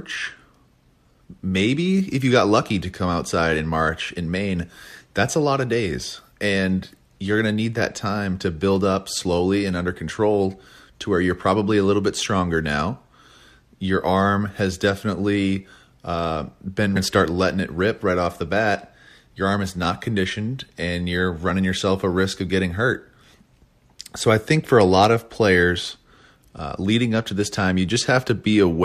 maybe if you got lucky to come outside in March in Maine, that's a lot of days. And you're going to need that time to build up slowly and under control to where you're probably a little bit stronger now. Your arm has definitely uh, been and start letting it rip right off the bat, your arm is not conditioned and you're running yourself a risk of getting hurt. So I think for a lot of players uh, leading up to this time, you just have to be